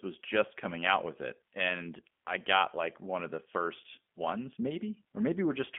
was just coming out with it and I got like one of the first ones maybe or maybe we're just